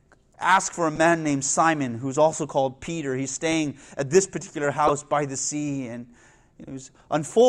ask for a man named Simon, who's also called Peter. He's staying at this particular house by the sea. And he's unfolding